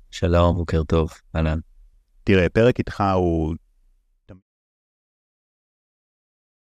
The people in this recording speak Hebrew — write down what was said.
שלום, בוקר טוב, אהלן. תראה, פרק איתך הוא תמיד מתאים ותמיד יכול להיות מאוד